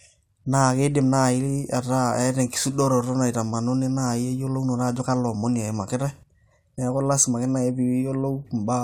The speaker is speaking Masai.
na kidim nai ataa etaa enkisudoroto naitamanuni nai yiolounoto ajo kalo omoni eimakitae, neeku lasima ake nai piyiolou imbaa